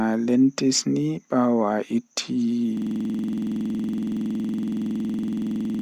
hakkunde ngoodi